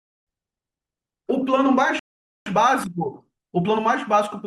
O plano mais básico, o plano mais básico,